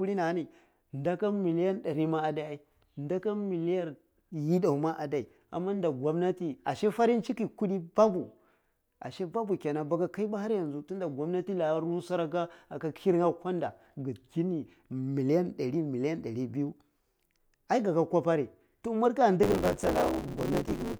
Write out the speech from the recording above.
kulini ahani ndaga million dari ma ada ai. Daga million yichan ma addai amma nda gwamnati farin cikin kudi babba ashe babu kenan b aka kai ba har yan su tua da gwamnati ama rusha kir nye akwanda gi gini million dari million dari biyu ai kaya kwapa ri toh mwa, ka ndikilba ntshe ana gwamnati ke wuti